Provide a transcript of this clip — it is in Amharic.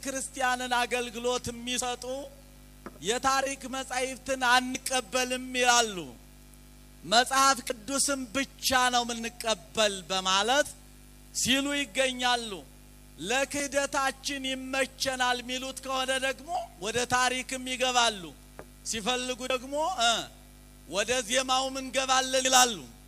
ክርስቲያንን አገልግሎት የሚሰጡ የታሪክ መጻሕፍትን አንቀበልም ይላሉ። መጽሐፍ ቅዱስን ብቻ ነው የምንቀበል በማለት ሲሉ ይገኛሉ። ለክህደታችን ይመቸናል የሚሉት ከሆነ ደግሞ ወደ ታሪክም ይገባሉ። ሲፈልጉ ደግሞ ወደ ዜማውም እንገባለን ይላሉ።